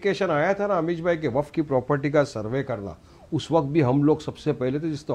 आया था ना अमित भाई के वफ की प्रॉपर्टी का सर्वे करना उस वक्त भी हम लोग सबसे पहले थे जिसने